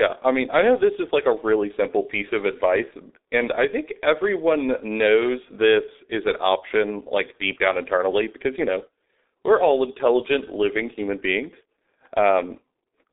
Yeah, I mean, I know this is like a really simple piece of advice, and I think everyone knows this is an option, like deep down internally, because, you know, we're all intelligent, living human beings. Um,